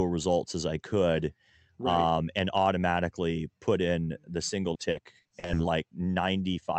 results as I could, right. um, and automatically put in the single tick. And like ninety five